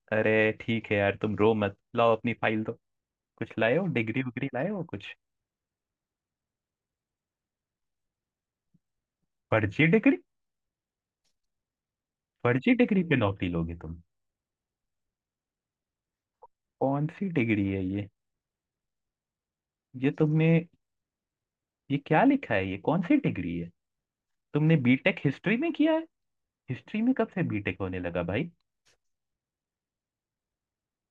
अरे ठीक है यार तुम रो मत लाओ अपनी फाइल दो कुछ लाए हो डिग्री उग्री लाए हो कुछ फर्जी डिग्री फर्जी डिग्री पे नौकरी लोगे तुम कौन सी डिग्री है ये ये तुमने ये क्या लिखा है ये कौन सी डिग्री है तुमने बीटेक हिस्ट्री में किया है हिस्ट्री में कब से बीटेक होने लगा भाई